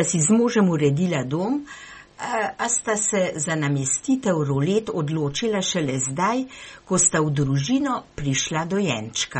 si z možem uredila dom, a sta se za namestitev rolet odločila šele zdaj, ko sta v družino prišla dojenčka.